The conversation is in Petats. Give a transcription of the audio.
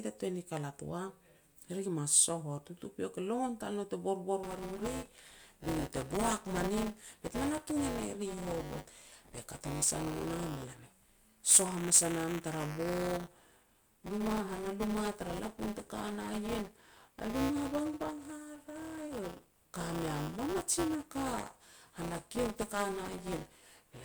ta tuan ni kalat wam, ri mas soh or, tutupiok e longon tal nou te borbor wa ru ri, be iau te boak ma nin bet me natung e ne ri hovot." Be kat hamas a no nah be lam e soh hamas a nam tara bong. Luma, han a luma tara lapun te ka na ien, a luma bangbang haraeh, ka mei a mamajin a ka han a kiu te ka na ien, be